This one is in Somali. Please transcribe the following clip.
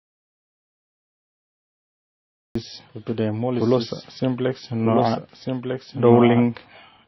Waa maxay calaamadaha bullosa simplex, nooca Dowling